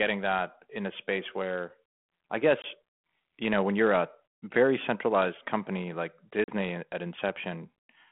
getting that in a space where, I guess, you know, when you're a very centralized company like Disney at inception,